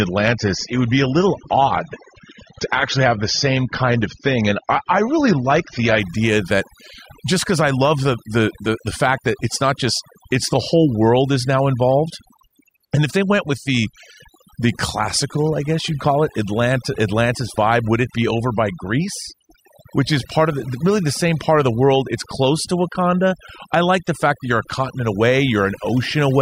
Atlantis, it would be a little odd to actually have the same kind of thing. And I, I really like the idea that just because I love the, the the the fact that it's not just it's the whole world is now involved and if they went with the the classical, I guess you'd call it Atlanta Atlantis vibe, would it be over by Greece? Which is part of the, really the same part of the world. It's close to Wakanda. I like the fact that you're a continent away, you're an ocean